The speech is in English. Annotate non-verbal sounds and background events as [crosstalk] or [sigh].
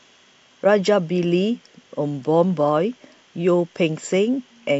Rajabali [unintelligible] Peng Seng